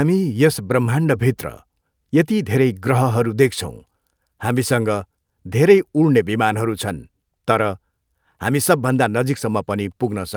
हामी यस बह्माण्डभित्र यति धेरै गहहरू देख्छौँ, हामीसँग धेरै उड्ने विमानहरू छन्, तर हामी सबभन्दा नजिकसम्म पनि पुग्न